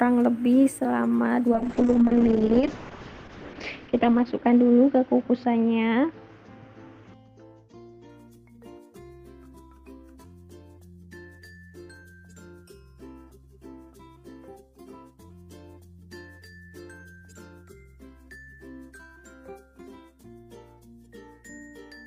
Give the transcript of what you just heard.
kurang lebih selama 20 menit kita masukkan dulu ke kukusannya